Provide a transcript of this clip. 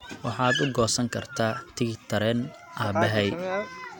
waxaad u goosan kartaa tigidh tareen aabahay